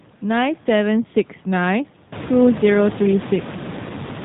nine seven six nine two zero three six